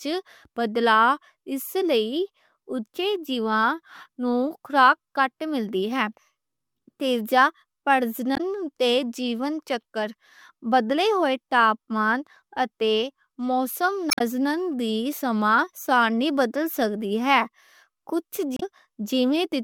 بدلا، اس لئے اوچے جیوواں نوں خوراک کٹ ملدی ہے۔ تیجا، پرجنن تے جیون چکر، بدلے ہوئے تاپمان اتے موسم پرجنن دی سما سارنی بدل سکدی ہے۔ کچھ جیوویں